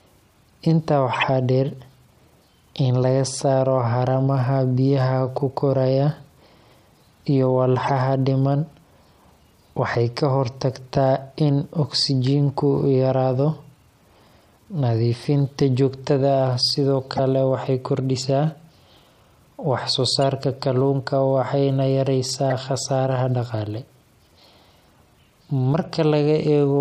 Intaa waxaa dheer, in laga saaro haramaha biyaha ku koraya iyo walxaha dhiman waxay ka hortagtaa in oksijiinku yaraado. Nadiifinta joogtada ah sidoo kale waxay kordhisaa wax-soosaarka kalluunka waxayna yareysaa khasaaraha dhaqaale.